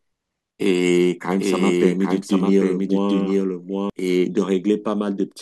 Et quand même, ça m'a permis de tenir le mois et de régler pas mal de petits,